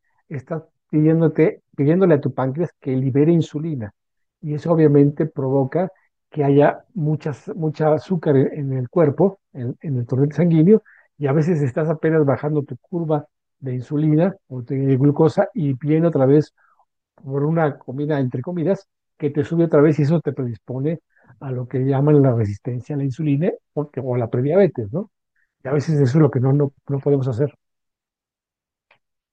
estás pidiéndote, pidiéndole a tu páncreas que libere insulina. Y eso obviamente provoca que haya muchas, mucha azúcar en, en el cuerpo, en, en el torrente sanguíneo, y a veces estás apenas bajando tu curva de insulina o de glucosa y viene otra vez por una comida, entre comidas, que te sube otra vez y eso te predispone a lo que llaman la resistencia a la insulina porque, o a la prediabetes, ¿no? Y a veces eso es lo que no, no, no podemos hacer.